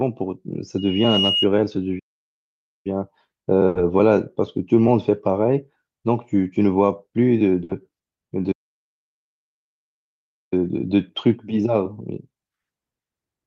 bon pour, ça devient naturel, ça devient, euh, voilà, parce que tout le monde fait pareil, donc tu, tu ne vois plus de, de, de, de- de trucs bizarres. Oui,